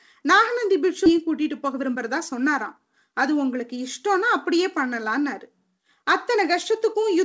நாகநந்தி பிட்சு குமாரியையும் கூட்டிகிட்டு போக விரும்புகிறதா சொன்னாராம் அது உங்களுக்கு இஷ்டம்னா அப்படியே பண்ணலான்னாரு அத்தனை கஷ்டத்துக்கும்